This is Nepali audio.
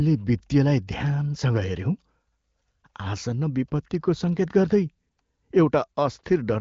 वित्तीयलाई ध्यानसँग हेऱ्यौँ, आसन्न विपत्तिको सङ्केत गर्दै एउटा अस्थिर